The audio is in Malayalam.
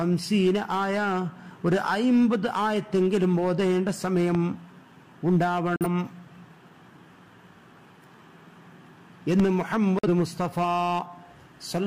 ഹംസീന ആയ ഒരു അയിമ്പത് ആയത്തെങ്കിലും ഓതേണ്ട സമയം ഉണ്ടാവണം എന്ന് മുഹമ്മദ് മുസ്തഫ